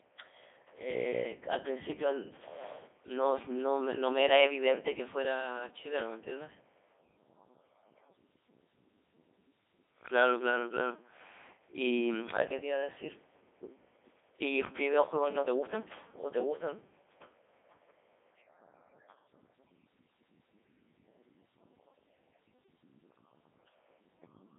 eh, al principio no, no, no me era evidente que fuera chileno, ¿me entiendes? Claro, claro, claro. Y, ¿a qué te iba a decir? ¿Y videojuegos no te gustan? ¿O te gustan?